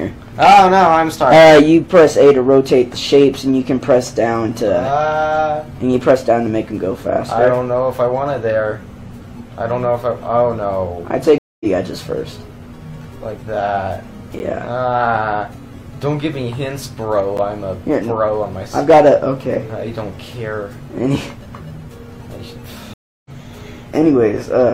Oh no, I'm sorry. Uh, you press A to rotate the shapes, and you can press down to. Uh, and you press down to make them go faster. I don't know if I want it there. I don't know if I. Oh no. I'd say the edges first. Like that. Yeah. Ah. Uh, don't give me hints, bro. I'm a Here, bro no. on my. I've got it. Okay. I don't care. Any. Anyways, uh,